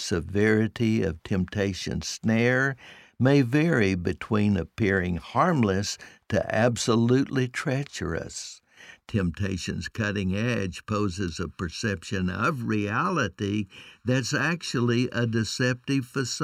severity of temptation's snare may vary between appearing harmless to absolutely treacherous temptation's cutting edge poses a perception of reality that's actually a deceptive